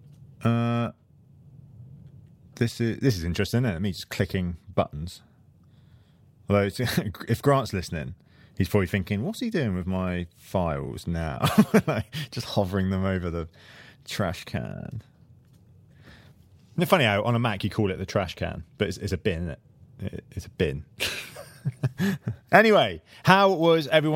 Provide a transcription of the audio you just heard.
uh, this is this is interesting, isn't it? Me just clicking buttons. Although, if Grant's listening, he's probably thinking, "What's he doing with my files now? like, just hovering them over the trash can." And funny how on a Mac you call it the trash can, but it's, it's a bin. It? It's a bin. anyway, how was everyone's